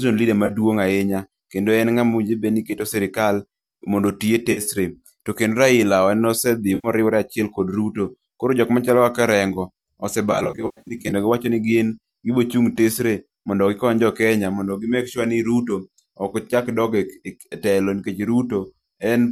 leader maduong' ahinya, kendo en n'gamowinjore bed ni keto sirikal mondo otiye tesre. To kendo Raila en nosedhi moriwore achiel kod Ruto. Koro jomachalo Orengo gin gibochung' tesre mondo gikony jo Kenya mondo gi make sure ni Ruto ok ochak odog e tel. Nikech Ruto en